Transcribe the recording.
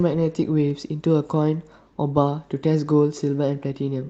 electromagnetic waves into A coin or bar to test gold silver and platinum